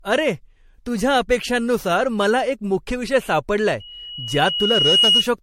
अरे, तुझ्या अपेक्षांनुसार मला एक मुख्य विषय सापडलाय. ज्यात तुला रस असू शकतो.